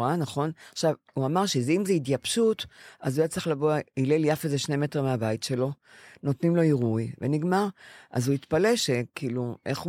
נכון. עכשיו, הוא אמר שאם זה התייבשות, אז הוא היה צריך לבוא, הלל יפה זה שני מטר מהבית שלו, נותנים לו עירוי, ונגמר. אז הוא התפלא שכאילו, איך הוא